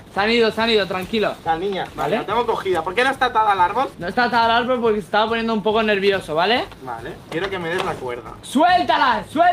Se han ido, se han ido, tranquilo. La niña, vale. La tengo cogida. ¿Por qué no está atada al árbol? No está atada al árbol porque se estaba poniendo un poco nervioso, ¿vale? Vale. Quiero que me des la cuerda. ¡Suéltala!